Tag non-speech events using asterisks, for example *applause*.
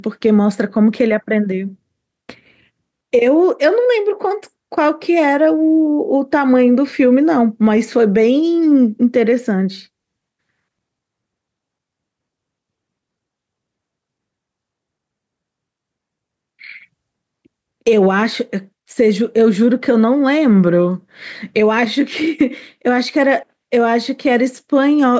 porque mostra como que ele aprendeu. Eu, eu não lembro quanto, qual que era o, o tamanho do filme, não, mas foi bem interessante. Eu acho, seja, eu juro que eu não lembro. Eu acho que, *laughs* eu acho que era, eu acho que era espanhol,